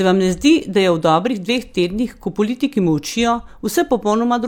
Se vam ne zdi, da je v dobrih dveh tednih, ko politiki molčijo, vse popolnoma